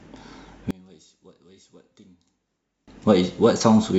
I mean what is what what is what thing what is what sounds weird